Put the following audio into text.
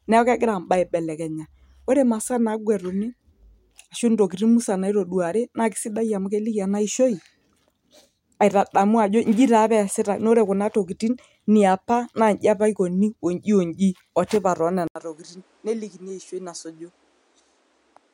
Neeku kegira imbaa aibelekenya. Ore masaa naguatuni, ashu ntokiting musan naitoduari, na kisidai amu keliki enaishoi, aitadamu ajo iji taapa easitai, na ore kuna tokiting, niapa na iji apa ikoni, oji oji, otipat onena tokiting. Nelikini eishoi nasuju.